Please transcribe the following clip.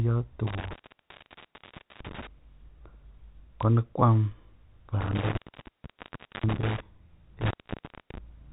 konyokwam